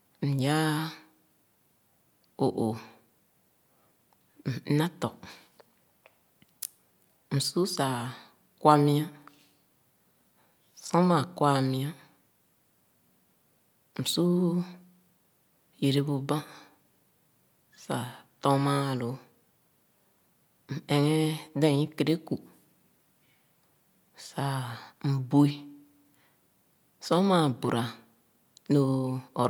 m’ina tɔ. Msu sah kwa mia. Sor maa kwa’a mia, m’su sah yerebu bān, sah tɔn māā loo. M’ ɛghen dɛɛn ikereku. sah m’bu’i. Sor maa buira lō